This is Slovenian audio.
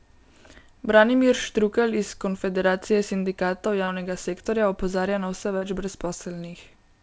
Branimir Štrukelj iz konfederacije sindikatov javnega sektorja opozarja na vse več brezposelnih.